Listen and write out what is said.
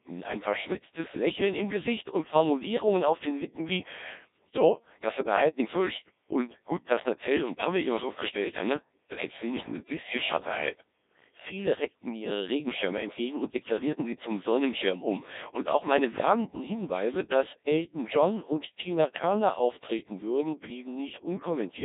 ein verschmitztes Lächeln im Gesicht und Formulierungen auf den Lippen wie Do, dass du da halt nix hulscht und gut, dass na Zelte und Pavillons aufgestellt hat, ne? Da gibt's wenigstens ein bisschen Schatterheit. Viele reckten mir ihre Regenschirme entgegen und deklarierten sie zum Sonnenschirm um. Und auch meine werbenden Hinweise, dass Elton John und Tina Turner auftreten würden, blieben nicht unkommentiert.